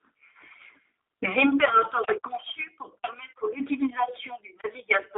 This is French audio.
Vimperator est conçu pour permettre l'utilisation du navigateur